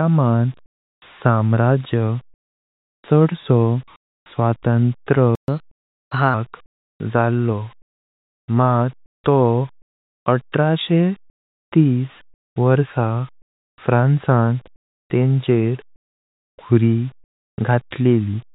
ऑटोमान साम्राज्याचो छडसो स्वतंत्र भाग जालो, मात तो आट्राशे तीस वर्षों फ्रांसीसांनी तेंचर घुरी घालतिं।